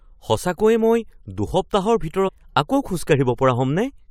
সঁচাকৈয়ে মই দুসপ্তাহৰ ভিতৰতে আকৌ খোজ কাঢ়িব পৰা হ'মনে?